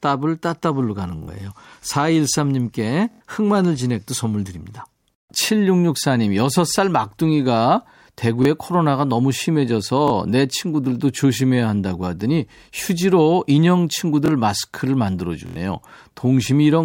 따블 따따블로 가는 거예요. 413님께 흑마늘 진액도 선물 드립니다. 7664님, 6살 막둥이가 대구에 코로나가 너무 심해져서 내 친구들도 조심해야 한다고 하더니 휴지로 인형 친구들 마스크를 만들어주네요. 동심이 이런